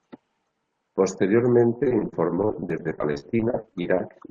Posteriormente informó desde Palestina, Irak